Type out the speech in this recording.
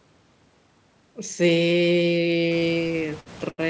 Sí,